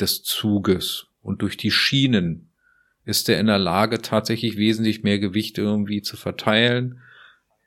des Zuges und durch die Schienen ist er in der Lage, tatsächlich wesentlich mehr Gewicht irgendwie zu verteilen.